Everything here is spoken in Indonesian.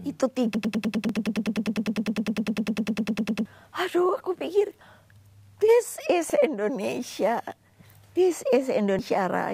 Itu tiga Aduh aku pikir this is Indonesia. This is Indonesia